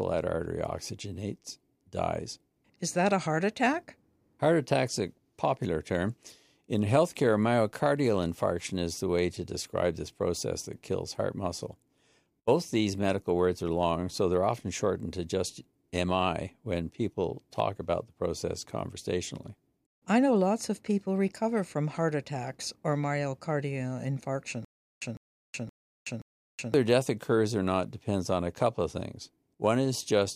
that artery oxygenates dies. Is that a heart attack? Heart attack's a popular term. In healthcare, myocardial infarction is the way to describe this process that kills heart muscle. Both these medical words are long, so they're often shortened to just MI when people talk about the process conversationally. I know lots of people recover from heart attacks or myocardial infarctions. Whether death occurs or not depends on a couple of things. One is just